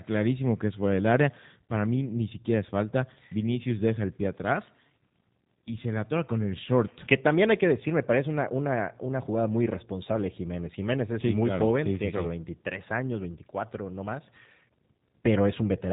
clarísimo que es fuera del área. Para mí ni siquiera es falta. Vinicius deja el pie atrás y se la atora con el short. Que también hay que decir, me parece una, una, una jugada muy responsable Jiménez. Jiménez es muy joven, tiene 23 años, 24, no más pero es un